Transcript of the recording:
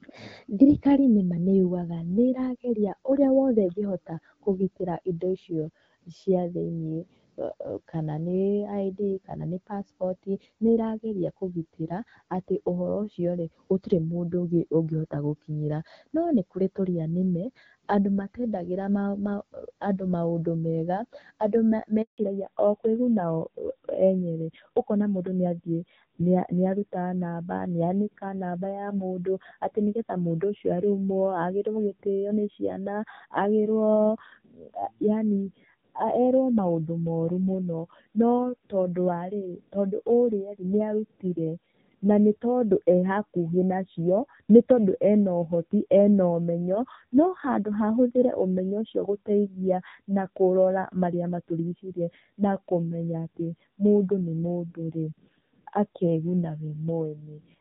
Thirikari nĩma nĩ yugaga nĩ ĩrageria ũrĩa wothe ĩngĩhota kũgitĩra indo icio cia thĩiniĩ, kana nĩ ID kana nĩ passport nĩ ĩrageria kũgitĩra atĩ ũhoro ũcio rĩ, gũtĩrĩ mũndũ ũngĩ ũngĩhota gũkinyĩra. No nĩkũrĩ tũrĩa nĩme, andũ matendagĩra andũ maũndũ mega, andũ meciragia o kwĩguna o enyewe. Ũkona mũndũ nĩ athiĩ nĩ aruta namba nĩanĩka namba ya mũndũ atĩ nĩgetha mũndũ ũcio arumwo, agĩrwo gĩtĩo nĩ ciana yaani erwo maũndũ moru mũno, no tondũ wa rĩrĩ, tondũ ũrĩa rĩ nĩ arutire na nĩ tondũ e hakuhĩ nacio, nĩ tondũ ena ũhoti ena ũmenyo no handũ ha ahũthĩre ũmenyo ũcio gũteithia na kũrora marĩa matũrigicĩirie na kũmenya atĩ mũndũ nĩ mũndũ rĩ, akeguna we mwene